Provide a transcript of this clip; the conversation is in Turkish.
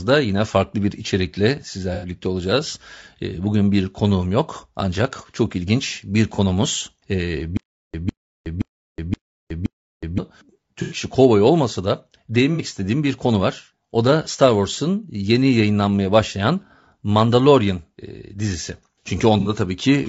yine farklı bir içerikle sizlerle birlikte olacağız. Ee, bugün bir konuğum yok ancak çok ilginç bir konumuz, ee, doğru Türk İşi Kovboy olmasa da değinmek istediğim bir konu var. O da Star Wars'ın yeni yayınlanmaya başlayan Mandalorian ee, dizisi. Çünkü onda da tabii ki